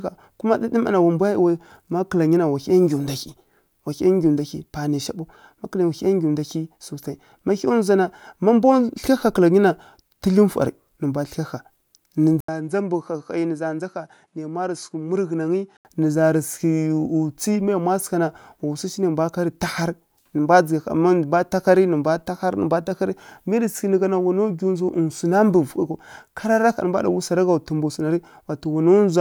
ƙha kuma ɗǝɗǝmǝ mma na wa hya nggyi ndwa hyi wa hya nggyi ndwa hyi panaisha ɓaw ma mbwa ndzwa na má mbwa thlǝgha ha kǝla ghǝnyi na rǝ tǝdlyi nfwarǝ nǝ mbwa thlǝgha ha nǝ za ndza mbǝ hahai nǝ za ƙha nǝ yamwa ra sǝghǝi mwi rǝ ghǝnangǝ nǝ za rǝ tswi ma yamwa sǝgha na wa swu shi nai mbwa kanǝ taharǝ, nǝ mbwarǝ dzǝgh ƙha nǝ mbwa taharǝ, nǝ mbwa taharǝ, nǝ mbwa taharǝ, mi rǝ sǝghǝ nǝ gha na wana gwiw ndzwa swuna mbǝ vughǝi ghaw karara ƙha nǝ mbwa ɗa wu swarǝ gha twi mbǝ swana rǝ wa to wana